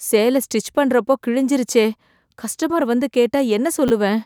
சேல ஸ்டிச் பண்ற அப்போ கிளுஞ்சுருச்சே கஸ்டமர் வந்து கேட்டா என்ன சொல்லுவேன்